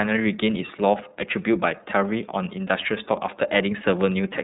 finally regained its attributed by tariff on industrial stock after adding several new tech